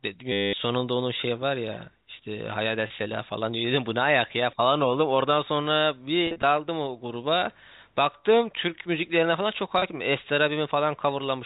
dedim ya sonunda onun şey var ya işte Hayal Sela falan diyor. dedim bu ne ayak ya falan oldum. Oradan sonra bir daldım o gruba. Baktım Türk müziklerine falan çok hakim. Ester abimi falan coverlamışlar